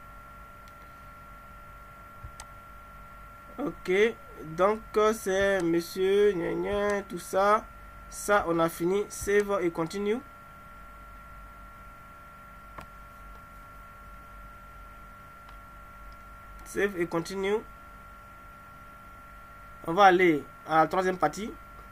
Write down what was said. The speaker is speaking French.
Ok. Donc, c'est monsieur, tout ça. Ça, on a fini. Save et continue. Save et continue. On va aller à la troisième partie.